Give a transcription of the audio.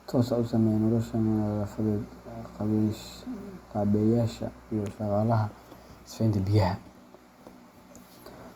toos ah u saameeyaa nolosha nadaafad-qabeyaasha iyo shaqaalaha sifeynta biyaha.